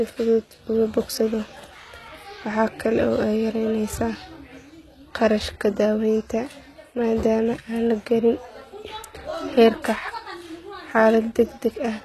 fudud uga bogsado, waxaa kale oo aay yareneysa qarashaka daweenka, xalad